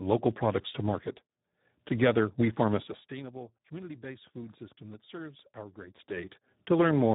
local products to market. Together, we form a sustainable, community based food system that serves our great state. To learn more,